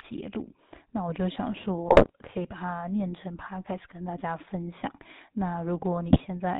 节录，那我就想说可以把它念成 podcast 跟大家分享。那如果你现在